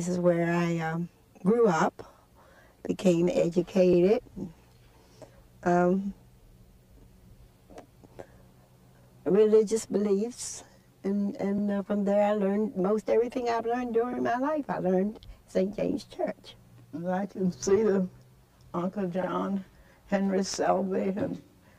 This is where I um, grew up, became educated, um, religious beliefs, and, and uh, from there I learned most everything I've learned during my life. I learned St. James Church. And I can see the Uncle John, Henry Selby, and